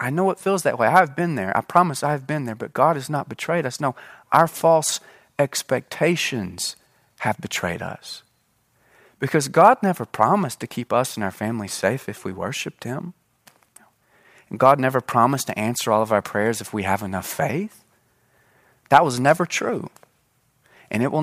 I know it feels that way. I've been there. I promise I've been there, but God has not betrayed us. No, our false expectations have betrayed us. Because God never promised to keep us and our family safe if we worshiped Him. And God never promised to answer all of our prayers if we have enough faith. That was never true. And it will